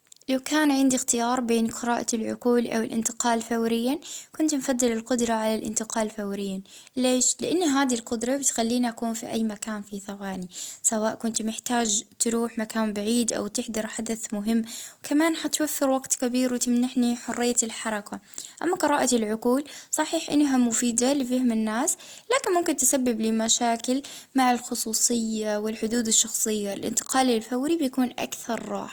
اه نختار الإنتقال الفوري، ونوفر وجت اه ونكون وين ما نبي بسرعة.